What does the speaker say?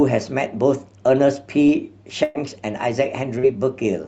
has met both Ernest P Shanks and Isaac Henry Burkill